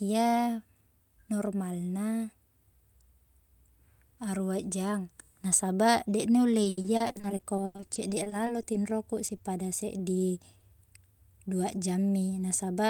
naikia normalna arua jang nasaba deq nulle iyaq narekko ceddeq lalo tinroku sippada seddi dua jangmi nasaba